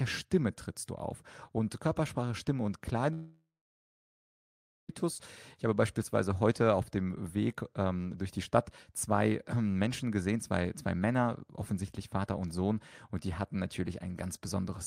welcher Stimme trittst du auf? Und Körpersprache, Stimme und Kleidung, Habitus. Ich habe beispielsweise heute auf dem Weg ähm, durch die Stadt zwei ähm, Menschen gesehen, zwei, zwei Männer, offensichtlich Vater und Sohn, und die hatten natürlich ein ganz besonderes,